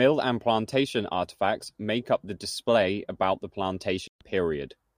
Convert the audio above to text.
Mill and plantation artifacts make up the display about the Plantation Period.